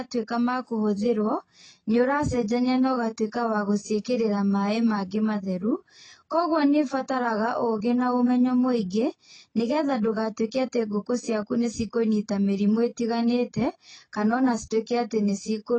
matuĩka makũhũthĩrwo, nĩũracenjania na ũgatuĩka wa gũciĩkĩrĩra maĩ mangĩ matheru, koguo nĩũbataraga ũgĩ na ũmenyo mũingĩ, nĩgetha ndũgatuĩke atĩ ngũkũ ciaku nĩ cikũnyita mĩrimũ ĩtiganĩte, kana ona citũĩke atĩ nĩ